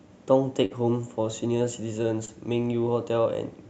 Thong Teck Home for Senior Citizens Meng Yew Hotel and